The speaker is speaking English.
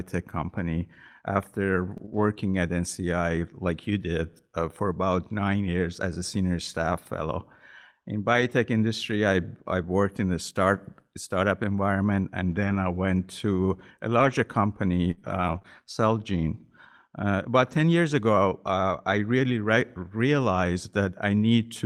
company after working at NCI, like you did, uh, for about nine years as a senior staff fellow. In biotech industry, I, I worked in the start startup environment, and then I went to a larger company, uh, Celgene. Uh, about 10 years ago, uh, I really re- realized that I need to